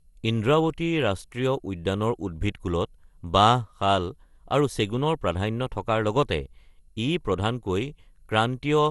ইন্দ্ৰাৱতী ৰাষ্ট্ৰীয় উদ্যানৰ উদ্ভিদকূলত বাঁহ, শাল আৰু চেগুনৰ প্ৰাধান্য থকাৰ লগতে ই প্ৰধানকৈ ক্ৰান্তীয়